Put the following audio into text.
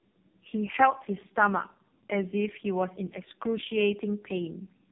he held his stomach as if he was in excruciating pain